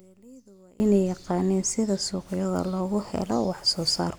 Beeraleydu waa inay yaqaaniin sida suuqyo loogu helo wax soo